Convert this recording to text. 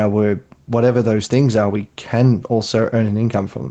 where whatever those things are, we can also earn an income from them.